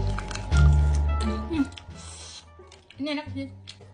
hmm. ini enak sih